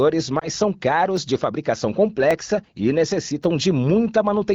mas são caros, de fabricação complexa e necessitam de muita